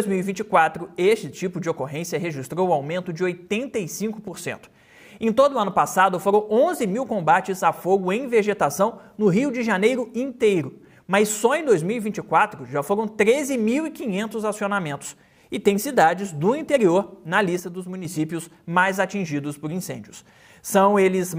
2024, este tipo de ocorrência registrou um aumento de 85%. Em todo o ano passado, foram 11 mil combates a fogo em vegetação no Rio de Janeiro inteiro. Mas só em 2024 já foram 13.500 acionamentos. E tem cidades do interior na lista dos municípios mais atingidos por incêndios. São eles